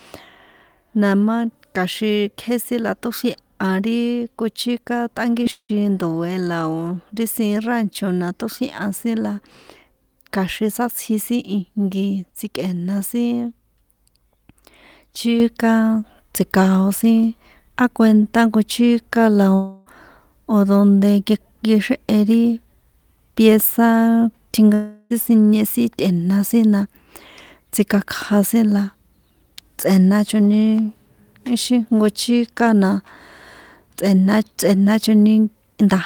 na má ka̱xin kjé sin la tóxrie̱han ri kochika tꞌánkíxin ndoe la o̱ ri siín ràncho̱ la toxrièhan sin kja̱xin sátsji sin ijnko tsjikꞌe̱na sin chika tsji̱kao̱ sin á kuentá jnko chika la o̱ donde nke nkexéhe ri pieza tjinkaon sin sinie sin tꞌe̱na sin na tsji̱kakja sin la tsꞌe̱nachoni ixi jnko chika na tsꞌe̱na tsꞌe̱nachoni